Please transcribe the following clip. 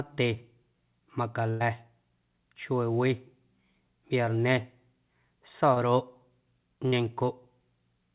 matye, macala̱, xueewe, viarñe, saaroꞌ, ñencoꞌ.